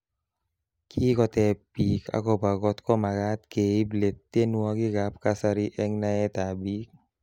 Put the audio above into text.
Kikoteb bik akobo kotkomagat keib let tienwokik ab kasari eng naet ab bik.